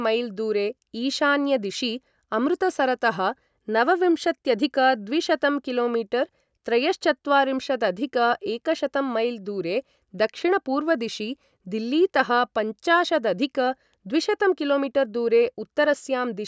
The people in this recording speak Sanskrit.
मैल् दूरे ईशान्यदिशि, अमृतसरतः नवविंशत्यधिक द्विशतं कि.मी. त्रयश्चत्वारिंशदधिक एकशतं मैल् दूरे दक्षिणपूर्वदिशि, दिल्लीतः पञ्चाशदधिक द्विशतं कि.मी. दूरे उत्तरस्यां